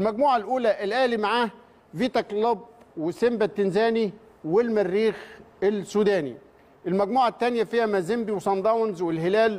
المجموعه الاولى الاهلي معاه فيتا كلوب وسيمبا التنزاني والمريخ السوداني المجموعه الثانيه فيها مازيمبي وصن داونز والهلال